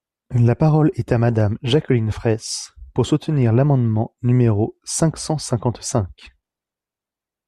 La parole est à Madame Jacqueline Fraysse, pour soutenir l’amendement numéro cinq cent cinquante-cinq.